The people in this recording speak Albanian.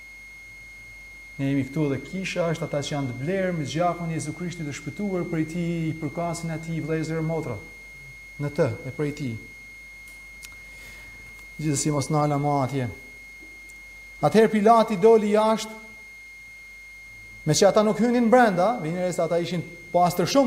Ne jemi këtu dhe kisha është ata që janë të blerë me gjakon Jezu Krishti të shpëtuar për i ti i përkasin e ti i vlezër e motra, në të e për i ti. Gjithësi mos nala ma atje. Atëherë Pilati doli jashtë, me që ata nuk hynin brenda, vinë ata ishin pastër shumë,